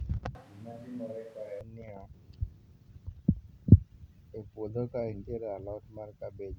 gima timore kae en niya e puodho kae nitie alot mar kabej